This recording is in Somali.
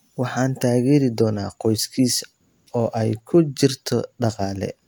“Waxaan taageeri doonaa qoyskiisa, oo ay ku jirto dhaqaale.